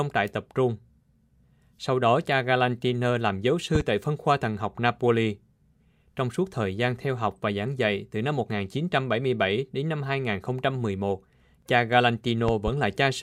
trong trại tập trung. Sau đó cha Galantiner làm giáo sư tại phân khoa thần học Napoli. Trong suốt thời gian theo học và giảng dạy từ năm 1977 đến năm 2011, cha Galantino vẫn là cha